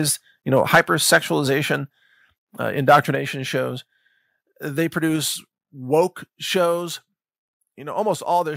you know, hypersexualization, uh, indoctrination shows. They produce woke shows. You know, almost all their